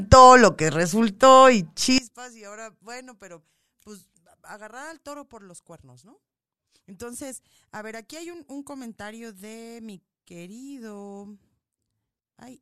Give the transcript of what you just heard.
encantó lo que resultó y chispas y ahora, bueno, pero pues agarrar al toro por los cuernos, ¿no? Entonces, a ver, aquí hay un, comentario de mi querido. Ay,